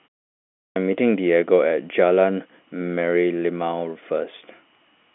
am meeting Diego at Jalan Merlimau first